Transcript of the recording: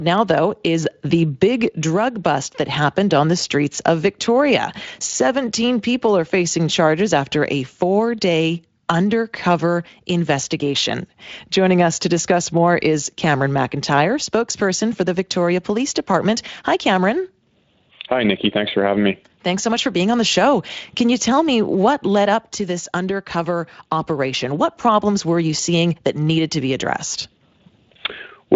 now, though, is the big drug bust that happened on the streets of Victoria. 17 people are facing charges after a four day undercover investigation. Joining us to discuss more is Cameron McIntyre, spokesperson for the Victoria Police Department. Hi, Cameron. Hi, Nikki. Thanks for having me. Thanks so much for being on the show. Can you tell me what led up to this undercover operation? What problems were you seeing that needed to be addressed? what